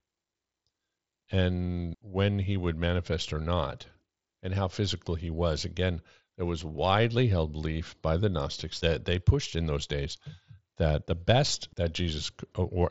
and when he would manifest or not and how physical he was. Again, there was widely held belief by the Gnostics that they pushed in those days that the best that Jesus or